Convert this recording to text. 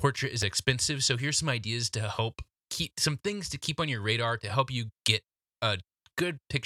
portrait is expensive. So here's some ideas to help keep some things to keep on your radar to help you get a good picture